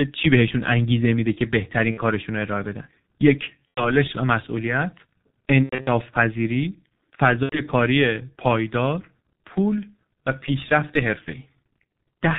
چی بهشون انگیزه میده که بهترین کارشون رو ارائه بدن یک چالش و مسئولیت انعطاف پذیری فضای کاری پایدار پول و پیشرفت ای ده